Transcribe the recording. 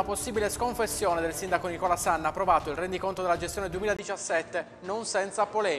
possibile sconfessione del sindaco Nicola Sanna, approvato il rendiconto della gestione 2017, non senza